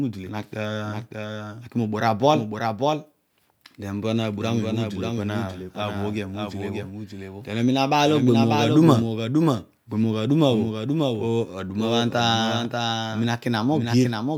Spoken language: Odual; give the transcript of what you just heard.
tu dule pana oghi obor abol den ana ubura muum module pana obho ghia udule bho, leedio amina abaal ogbiom oogh aduma, bho pa aduma olo ana taki modighi,